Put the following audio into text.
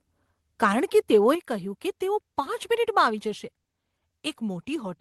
કારણ કે તેઓએ કહ્યું કે તેઓ પાંચ મિનિટમાં આવી જશે. એક મોટી